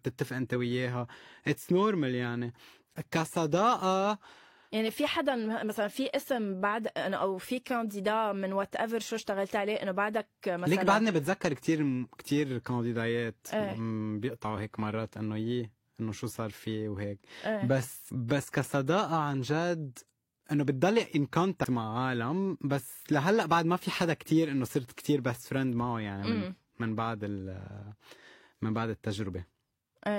بتتفق أنت وياها اتس نورمال يعني كصداقة يعني في حدا مثلا في اسم بعد او في كانديدا من وات ايفر شو اشتغلت عليه انه بعدك مثلا ليك بعدني بتذكر كتير كتير كانديدايات ايه. بيقطعوا هيك مرات انه يي انه شو صار فيه وهيك ايه. بس بس كصداقه عن جد انه بتضلي ان كونتاكت مع عالم بس لهلا بعد ما في حدا كتير انه صرت كتير بيست فريند معه يعني من, من بعد من بعد التجربه